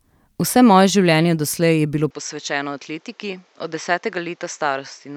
Vse moje življenje doslej je bilo posvečeno atletiki, od desetega leta starosti